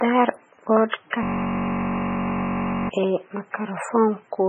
Daar podcast-ka ee makarafoonku